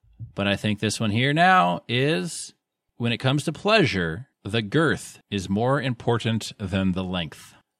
But I think this one here now is when it comes to pleasure, the girth is more important than the length,